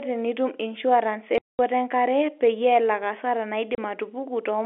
tenitum insurance e rukoto enkare peyie elak hasara naidim atupuku too